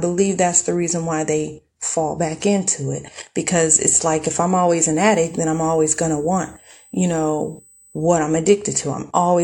believe that's the reason why they fall back into it because it's like if I'm always an addict, then I'm always going to want, you know, what I'm addicted to. I'm always